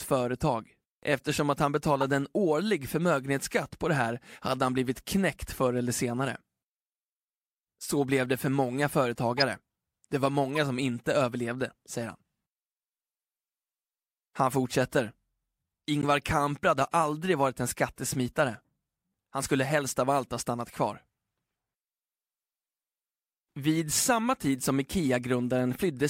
företag. Eftersom att han betalade en årlig förmögenhetsskatt på det här hade han blivit knäckt förr eller senare. Så blev det för många företagare. Det var många som inte överlevde, säger han. Han fortsätter. Ingvar Kamprad har aldrig varit en skattesmitare. Han skulle helst av allt ha stannat kvar. Vid samma tid som IKEA-grundaren flydde